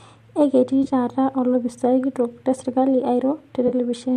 Eketii taata olopisaai kitok le serkali airo te telepisheni.